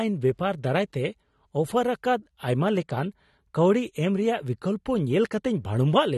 ᱵᱮᱯᱟᱨ ᱫᱟᱨᱟᱭᱛᱮ ᱚᱯᱷᱟᱨ ᱟᱠᱟᱫ ᱟᱭᱢᱟᱞᱮᱠᱟᱱ ᱠᱟᱹᱣᱰᱤ ᱮᱢ ᱨᱮᱭᱟᱜ ᱵᱤᱠᱚᱞᱯᱚ ᱧᱮᱞ ᱠᱟᱛᱤᱧ ᱵᱷᱟᱹᱲᱩᱢᱵᱷᱟᱜ